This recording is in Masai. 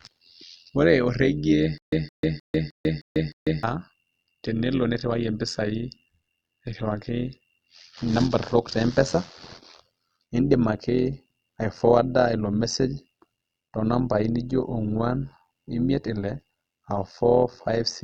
ore orekie tenelo niriwayie mpisai, airiwaki namba torok te empesa, nidim ake ai forwarder ilo message too nambai naijo onguan, imiet ile, aah four, five, six.